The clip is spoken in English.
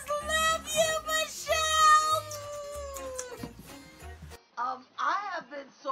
Um, I have been so